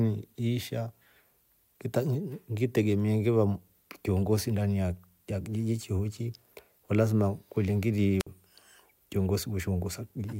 iisha ngilitegemea, ngive kiongosi ndani ya kijiji choochi lasma ngikolye ngili kiongosi we shiongosa kijiji